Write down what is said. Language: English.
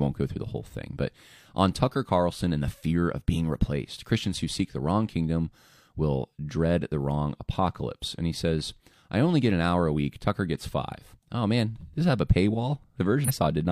won't go through the whole thing, but on Tucker Carlson and the fear of being replaced. Christians who seek the wrong kingdom will dread the wrong apocalypse. And he says, I only get an hour a week. Tucker gets five. Oh man, does it have a paywall? The version saw did